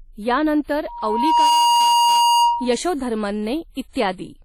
यानंतर औलिकारा शासक यशोधर्मनने इत्यादी.